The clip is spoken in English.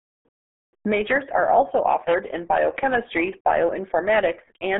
Majors are also offered in Biochemistry, Bioinformatics, and